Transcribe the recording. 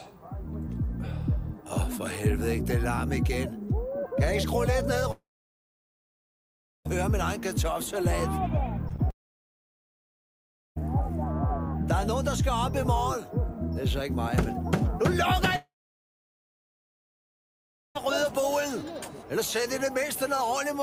Åh, oh, for helvede ikke, det larm igen. Kan jeg ikke skrue lidt ned, at høre min egen kartoffelsalat. Der er nogen, der skal op i morgen. Det er så ikke mig, men... Nu lukker og rydder bulen. Eller sæt i det mindste noget ordentligt